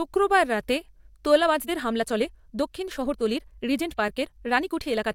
শুক্রবার রাতে তোলাবাজদের হামলা চলে দক্ষিণ শহরতলির রিজেন্ট পার্কের রানিকূঠি এলাকাতে